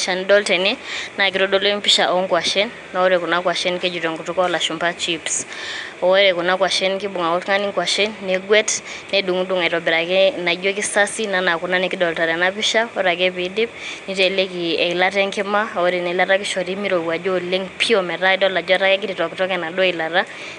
pisha nidol tene naa kitodolu empisha oonkwashen naa ore kuna kwashen keji tenkutuk oolashumba chips .naa ore kuna kwashen kibung ake oltungani kwashen negwet, nedungdung aitobiraki naijo kisasin ena kuna nikidolta tena pisha ore ake pidip niteleki eilata enkima ore ina ilata kishori mirowuaja pi ometaa idol ajo kegira aitoktok enaduoo ilata